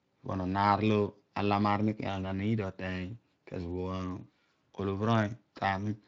ane kezo bho olobhir oony